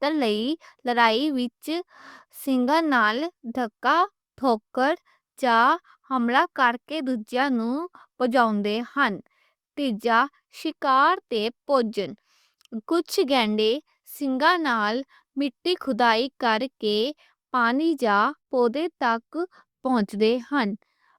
لئی لڑائی وچ سنگاں نال ٹھاکا، ٹھوکا جا حملہ کرکے دوجیاں نوں پجھاؤندے ہن۔ تیجی شکار تے پوجن۔ کجھ گینڈے سنگاں نال مٹی کھتائی کرکے پانی جا پودے تک پہنچ دے ہن۔